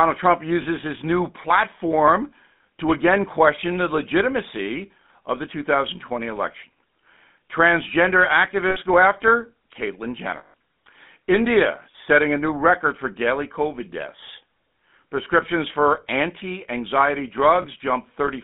Donald Trump uses his new platform to again question the legitimacy of the 2020 election. Transgender activists go after Caitlyn Jenner. India setting a new record for daily COVID deaths. Prescriptions for anti anxiety drugs jump